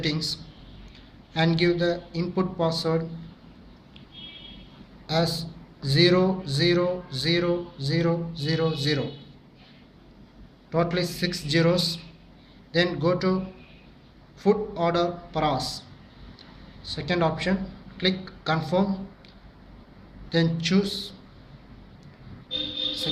settings and give the input password as 0 0 0 totally 6 zeros then go to food order paras second option click confirm then choose